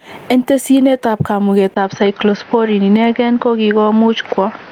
En tesyinet ab kamuget ab cyclosporine inegen kokikomuch ko